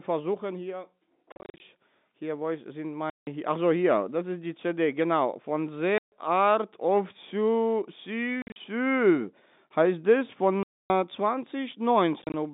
versuchen hier euch, hier wo sind meine, achso hier, das ist die CD, genau, von The Art of Su, Su, Su heißt das, von äh, 2019